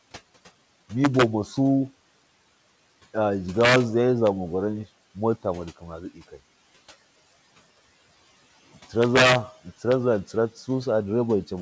mi vamasa a jigawa ya zama gwaram mota tantama ndɨ kɨmayaza ikai ndɨ tsiraza tsira ndɨ tsira susa a dirrva ndɨ ta cawur